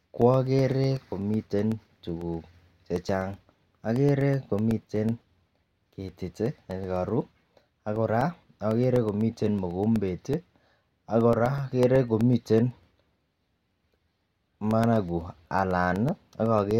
ko okere komiten tukuk chechang, okere komiten ketik tii nekoru ak Koraa okere komiten mokombet tii ak kora okere komiten managu anan nii okokere